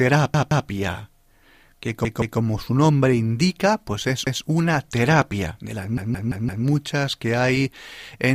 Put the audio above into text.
gemoterapia, que como su nombre indica, pues es una terapia de las muchas que hay en